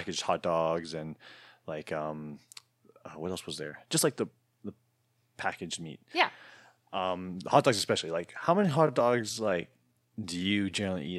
packaged hot dogs and like um, uh, what else was there? Just like the the packaged meat. Yeah. Um, hot dogs especially. Like, how many hot dogs like do you generally eat